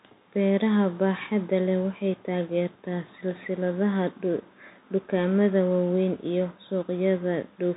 Beeraha baaxadda leh waxay taageertaa silsiladaha dukaamada waaweyn iyo suuqyada